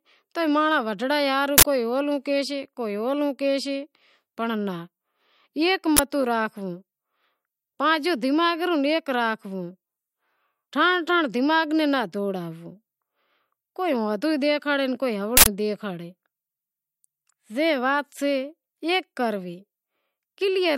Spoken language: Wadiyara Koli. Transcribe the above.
تو ئے مانڑوں وڈھڑائے ہاروں کوئی اولوں کہیشے کوئی اولوں کہیشے پنڑ ناں، ایک مت راکھو، پانجو دماغ نو ایک راکھو، کوئی مدو دیکھواڑے کوئی ہوڑو دیکھواڑے اے وات سے ایک کرنڑی، کلیئر